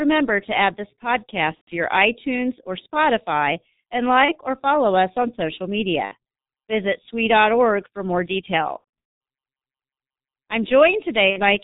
remember to add this podcast to your iTunes or Spotify and like or follow us on social media. Visit SWE.org for more details. I'm joined today by